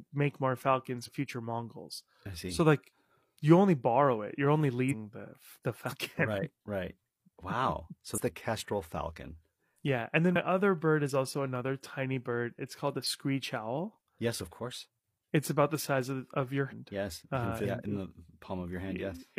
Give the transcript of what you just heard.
make more falcons future mongols i see so like you only borrow it you're only leasing the the falcon right right wow so the kestrel falcon yeah, and then other bird is also another tiny bird. It's called a screech owl. Yes, of course. It's about the size of, of your hand. Yes, uh, fit, yeah, in the palm of your hand. Yes,